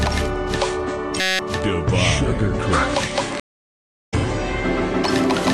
Divine. Sugar